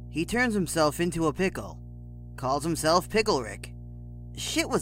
He turns himself into a pickle. Calls himself Pickle Rick. Shit was